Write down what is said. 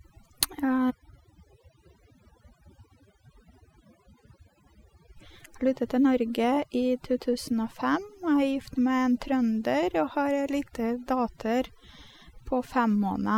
Flyttet til Norge i to tusen og fem, og jeg er gift med en trønder og har ei lita datter på fem måneder.